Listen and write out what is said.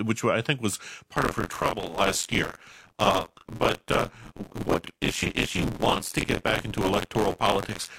which I think was part of her trouble last year? Uh, but uh, what if she if she wants to get back into electoral politics?